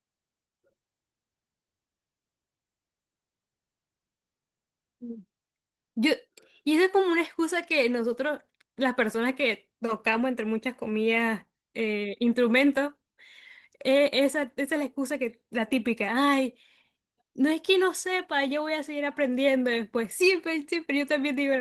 Yo, y eso es como una excusa que nosotros, las personas que tocamos, entre muchas comillas, eh, instrumentos, eh, esa, esa es la excusa que, la típica, ay, No es que no sepa, yo voy a seguir aprendiendo después. Siempre, siempre, yo también digo lo